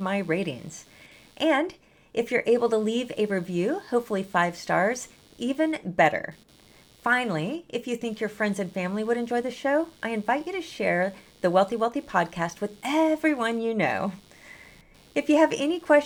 my ratings. And if you're able to leave a review, hopefully five stars, even better. Finally, if you think your friends and family would enjoy the show, I invite you to share the Wealthy Wealthy podcast with everyone you know. If you have any questions,